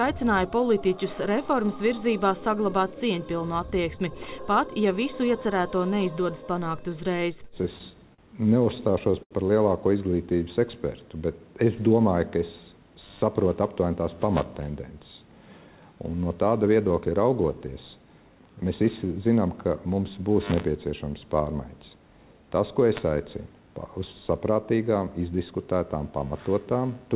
aicināja politiķus reformas virzībā saglabāt cieņpilnu attieksmi, pat ja visu iecerēto neizdodas panākt uzreiz. Es neuzstāšos par lielāko izglītības ekspertu, bet es domāju, ka es saprot aptuveni tās pamattendences. Un no tāda viedokļa raugoties, mēs visi zinām, ka mums būs nepieciešams pārmaiņas. Tas, ko es aicinu, uz saprātīgām, izdiskutētām, pamatotām,